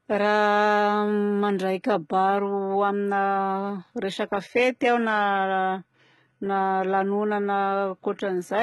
Raha mandray kabaro amina resaka fety aho na amina lanonana ankoatran'izay